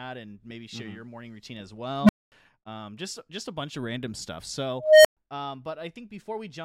that and maybe share mm-hmm. your morning routine as well. Um, just just a bunch of random stuff. So um, but I think before we jump